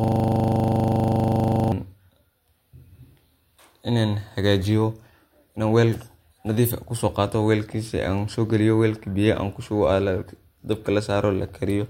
inan hagajiyo inan wel nadiif eh kusoo qato welkisa an soo geliyo, welka an biya kushubo, dabka lasaaro lakariyo,